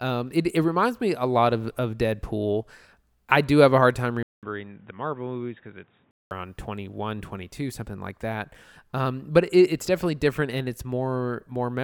um, it, it reminds me a lot of, of Deadpool. I do have a hard time remembering the Marvel movies because it's we're on 21, 22, something like that. Um, but it, it's definitely different and it's more more